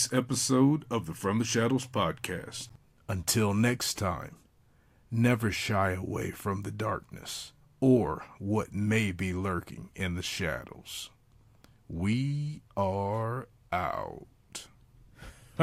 episode of the From the Shadows podcast. Until next time, never shy away from the darkness or what may be lurking in the shadows. We are out.